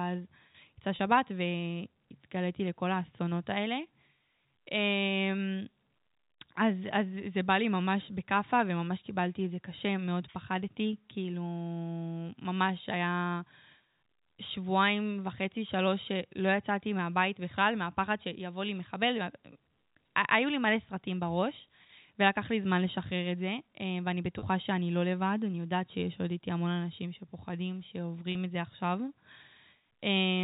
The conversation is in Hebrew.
ואז יצא שבת והתגליתי לכל האסונות האלה. אמ, אז, אז זה בא לי ממש בכאפה, וממש קיבלתי את זה קשה, מאוד פחדתי, כאילו, ממש היה... שבועיים וחצי, שלוש, שלא יצאתי מהבית בכלל, מהפחד שיבוא לי מחבל. היו לי מלא סרטים בראש, ולקח לי זמן לשחרר את זה, אה, ואני בטוחה שאני לא לבד, אני יודעת שיש עוד איתי המון אנשים שפוחדים, שעוברים את זה עכשיו. אה,